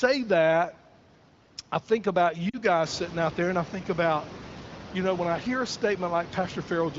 say that, I think about you guys sitting out there, and I think about, you know, when I hear a statement like Pastor Farrell